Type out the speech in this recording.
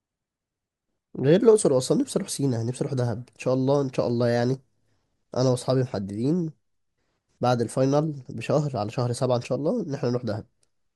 غير الأقصر وأسوان نفسي أروح سينا نفسي أروح دهب إن شاء الله إن شاء الله يعني أنا وأصحابي محددين بعد الفاينل بشهر على شهر سبعة إن شاء الله إن احنا نروح دهب